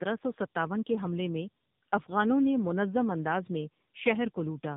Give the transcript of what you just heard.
سو ستاون کے حملے میں افغانوں نے منظم انداز میں شہر کو لوٹا۔